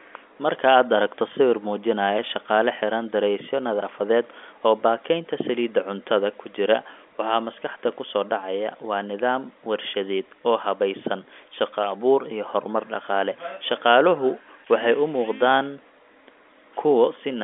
Marka aad aragto sawir muujinaya shaqaale xiran dareesyo nadaafadeed oo baakaynta saliidda cuntada ku jira, waxa maskaxda ku soo dhacaya waa nidaam warshadeed oo habaysan, shaqo abuur iyo horumar dhaqaale. Shaqaaluhu waxay u muuqdaan kuwo si